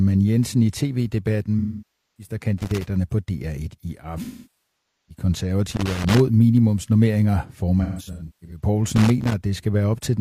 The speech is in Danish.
Ellemann Jensen i tv-debatten statsministerkandidaterne på DR1 i aftes. konservative er imod minimumsnormeringer. Formand Søren Pape Poulsen mener, at det skal være op til